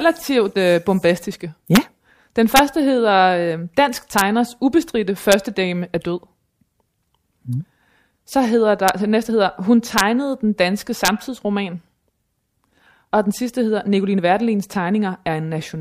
relativt øh, bombastiske. Ja. Yeah. Den første hedder øh, Dansk Tegners ubestridte første dame er død. Mm. Så hedder der, den næste hedder Hun tegnede den danske samtidsroman. Og den sidste hedder Nicoline Werdelins tegninger er en